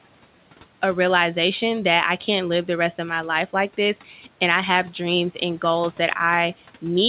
a realization that I can't live the rest of my life like this. And I have dreams and goals that I need